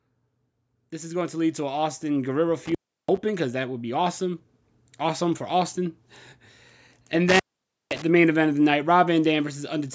This is going to lead to an Austin Guerrero feud, hoping, because that would be awesome. Awesome for Austin. And the main event of the night Rob Van Dam versus